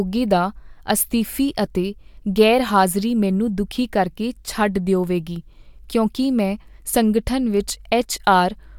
ਦਾ ਅਸਤੀਫ਼ੀ ਅਤੇ ਗ਼ੈਰਹਾਜ਼ਰੀ ਮੈਨੂੰ ਦੁਖੀ ਕਰਕੇ ਛੱਡ ਦਿਓਵੇਗੀ ਕਿਉਂਕਿ ਮੈਂ ਸੰਗਠਨ ਵਿੱਚ ਐੱਚ.ਆਰ.